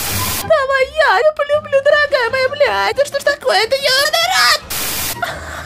я тебя полюблю, дорогая моя, блядь. Да что ж такое? Это я рак!